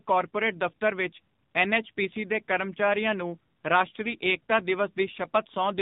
corporate ਦਫਤਰ ਵਿੱਚ NHPC ਦੇ ਕਰਮਚਾਰੀਆਂ ਨੂੰ ਰਾਸ਼ਟਰੀ ਏਕਤਾ ਦਿਵਸ ਦੀ ਸ਼ਪਥ ਸਹੁੰ